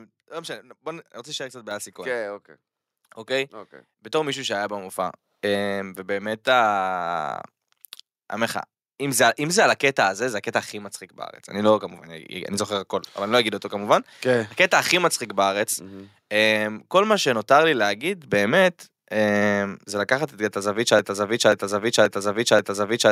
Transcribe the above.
לא משנה, בוא, אני רוצה להישאר קצת באסי כהן. כן, אוקיי. אוקיי? אוקיי. בתור מישהו שהיה במופע, אמ, ובאמת ה... אני אם זה, אם זה על הקטע הזה, זה הקטע הכי מצחיק בארץ. אני לא, כמובן, אני, אני זוכר הכל, אבל אני לא אגיד אותו כמובן. כן. הקטע הכי מצחיק בארץ. Mm-hmm. כל מה שנותר לי להגיד, באמת, אמ, זה לקחת את הזווית שחשבתי והזכרת